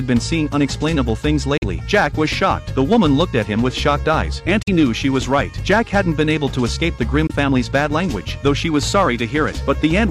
had been seeing unexplainable things lately. Jack was shocked. The woman looked at him with shocked eyes. Auntie knew she was right. Jack hadn't hadn't been able to escape the Grimm family's bad language, though she was sorry to hear it. But the aunt